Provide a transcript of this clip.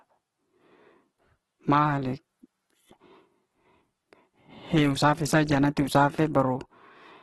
he'uw safe saja nanti uh'cafe baru,